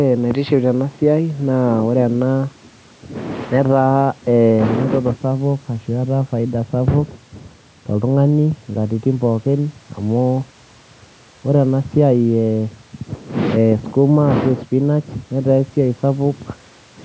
naitiship tena siai, naa ore ena netaa eretoto sapuk ashu etaa faida sapuk. toltungani, nkatitin pookinamu ore ena siai e skuma ashu spinach netaa esiai sapuk